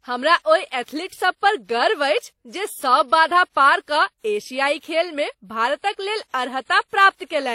हमरा ओहि एथलीटसभ पर गर्व अछि जे सभ बाधा पार कऽ एशियाइ खेलमे भारतक लेल अर्हता प्राप्त कयलनि।